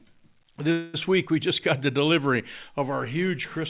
This week, we just got the delivery of our huge